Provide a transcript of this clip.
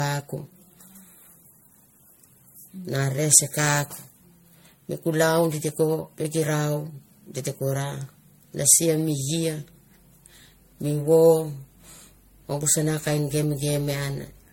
mokaku na res kauku. Mi kulau di te ko peik i rau di te ko ra nase mi ie. mi vo o bu sana kain gemgem an